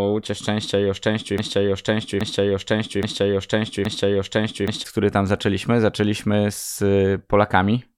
ucie Szczęścia i o szczęściu, i który tam zaczęliśmy, zaczęliśmy z Polakami,